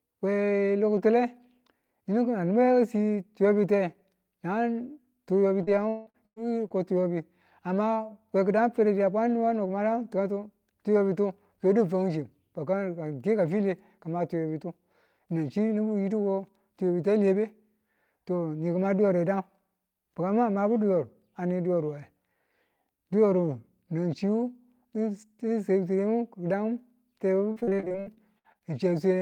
we lokitule kanibu yaka si tiyobeti yanngu tiyan ngu tiyobitu yan ngu nibu kiyiduko tiyobi amma we ki̱dan ferediyan a bwa ni̱bu tiyobitu ki̱yodu we fangim chim keko file kima tiyobitu nan chi nibu ki̱yidu ko tiyobitu alebe, to ni kima diyore dan bi̱kammu a mabu diyorwe, ane diyorwe diyon nanchi secibi chiremu kidan ngu selibu fere diyan ngu shiya swenge